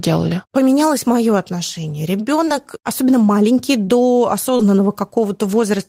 делали? сделали? Поменялось мое отношение. Ребенок, особенно маленький, до осознанного какого-то возраста,